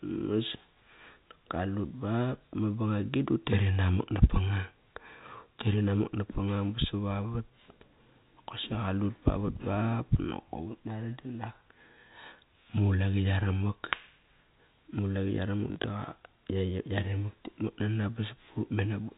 mas, kalut ba bama bangagi du tet rinamak napangang. Utet rinamak napangang ba sava vat. Kosa qalut pavat ba ba nokop ut nari dinak ma ulaqi yara mak. Ma ulaqi yaramak da yaremak tit mot nana ba sap prut mena but